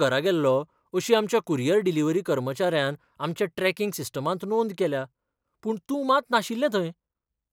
घरा गेल्लो अशी आमच्या कुरियर डिलिव्हरी कर्मचाऱ्यान आमच्या ट्रॅकिंग सिस्टमांत नोंद केल्या. पूण तूं मात नाशिल्लो थंय.